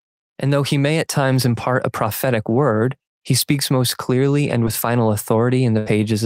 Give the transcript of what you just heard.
And though he may at times impart a prophetic word, he speaks most clearly and with final authority in the pages